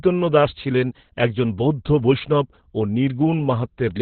চৈতন্য দাস ছিলেন একজন বৌদ্ধ বৈষ্ণব ও নির্গুণ মাহাত্ম্যের